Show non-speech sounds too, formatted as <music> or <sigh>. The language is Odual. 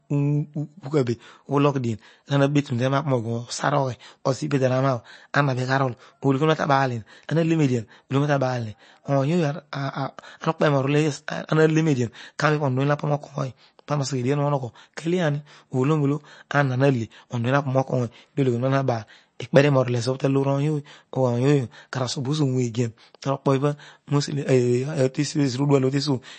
ohunu kana ubetunu pana haki moze. kana ua betuuu no ghi osaar ooy ibeduaana bho ana le ne dian kana unin bho onon ooy hapo mo koar pana oseghe edian obho ohogho kalean. olo nolo ana ughe kedio onon ooy hapo mo koor ikpedio nonol ezobho taloony ooy <unintelligible>